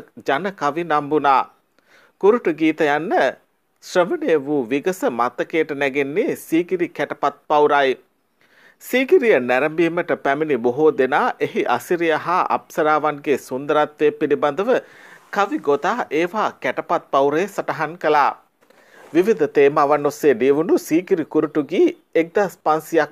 ජන කවි නම්බුණා. කුරුටු ගීත යන්න ශ්‍රවණය වූ විගස මතකයට නැගෙන්නේ සීගිරි කැටපත් පවුරයි. සීගිරිය නැරඹීමට පැමිණි බොහෝ දෙනා එහි අසිරිය හා අප්සරාවන්ගේ සුන්දරත්වය පිළිබඳව කවි ගොතා ඒවා කැටපත් පවුරේ සටහන් කලා. විවිධ තේමාවන් ඔස්සේ ලියවුණු සීකිරි කුරුටුගී එක්දස් පන්සියක්